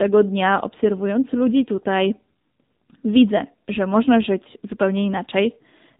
dnia obserwując ludzi tutaj, widzę, że można żyć zupełnie inaczej